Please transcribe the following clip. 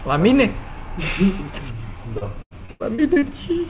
La mine? Da. La mine 15,